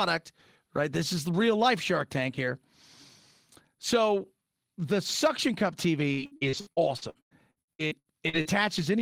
product right this is the real life shark tank here so the suction cup tv is awesome it it attaches